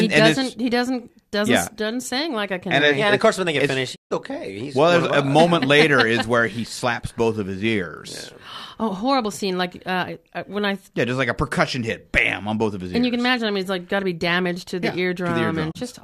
then, he and doesn't. He doesn't. Doesn't yeah. doesn't sing like a canary. And, yeah, and of course, when they get finished, okay. He's well, a moment later is where he slaps both of his ears. Yeah. Oh, horrible scene! Like uh, when I yeah, just like a percussion hit, bam, on both of his ears. And you can imagine. I mean, it's like got to be damaged to the, yeah, eardrum, to the and just